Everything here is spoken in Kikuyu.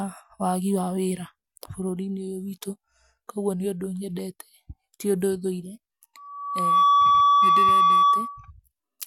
wagi wa wĩra bũrũri-inĩ ũyũ witũ kwoguo nĩ ũndũ nyendete, ti ũndũ thũire, nĩ ndĩwendete